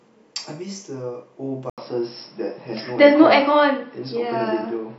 I miss the old buses that has no aircon I just open the window